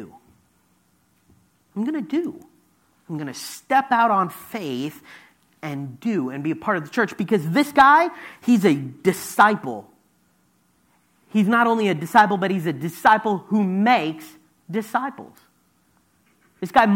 I'm going to do. I'm going to step out on faith and do and be a part of the church because this guy, he's a disciple he's not only a disciple, but he's a disciple who makes disciples. This guy